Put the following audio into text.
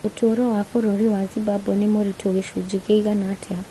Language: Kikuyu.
Ũtũũro wa bũrũri wa Zimbabwe nĩ mũritũ gĩcunjĩ kĩigana atĩa?